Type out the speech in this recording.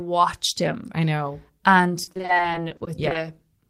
watched him. I know. And then with yeah. the